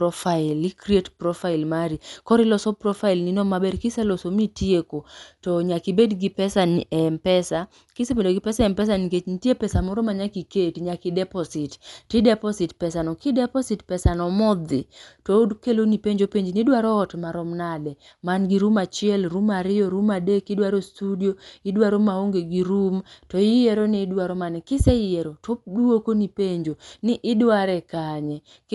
profile ikriet profile mari. Koro iloso profilenino maber kiseloso mitieko to nyaka ibedgi pesani empesa kisebedogi pesa empesa nikech nitie pesa moro manyaka iketi nyaka ideposit tideposit pesano kidedosit pesano modhi to okeloni penjo penjni idwaro oot marom nade?, mangi rum achiel rum ariyo rum adek kidwaro studio. Idwaro maongegi rum to iyieroni idwaro mane. Kiseyiero to odwokoni penjo ni idware kanye.